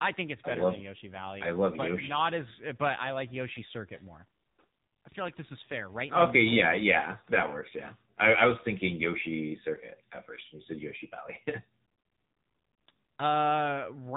I think it's better love, than Yoshi Valley. I love but Yoshi. Not as, but I like Yoshi Circuit more. I feel like this is fair, right? Okay, yeah, yeah, that works. Yeah, I, I, was thinking Yoshi Circuit at first. You said Yoshi Valley. uh,